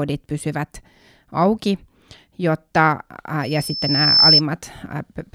pysyvät auki jotta, ja sitten nämä alimmat